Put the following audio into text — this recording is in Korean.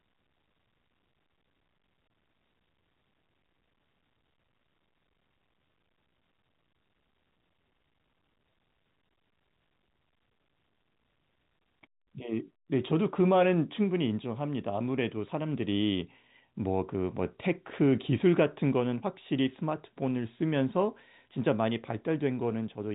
네, 네, 저도 그 말은 충분히 인정합니다. 아무래도 사람들이 뭐 그 뭐 테크 기술 같은 거는 확실히 스마트폰을 쓰면서 진짜 많이 발달된 거는 저도